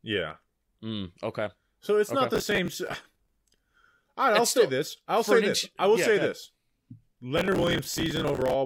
Yeah. Mm, okay. So it's okay. not the same. S- All right, I'll say this. I'll say this. I will yeah, say this. Leonard Williams' season overall